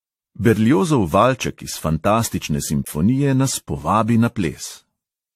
Berliozov valček iz fantastične simfonije nas povabi na ples.